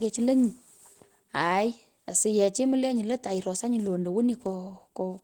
kechulonyi, aai, asyech imolenyi, lot airosanyi lo ono woni, ko ko